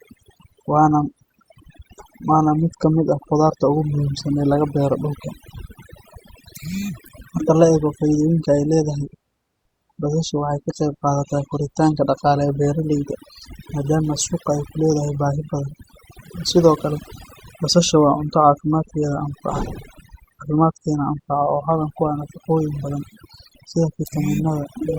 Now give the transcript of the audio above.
waana mid ka mid ah khudaarta ugu muhiimsan ee laga beero dhulka. Marka la eego faa’iidooyinka ay leedahay, basasha waxay ka qayb qaadataa koritaanka dhaqaale ee beeraleyda maadaama suuqa ay ku leedahay baahi badan. Sidoo kale, basasha waa cunto caafimaadkeena anfaca oo hodan ku ah nafaqooyin badan sida fitamiinada iyo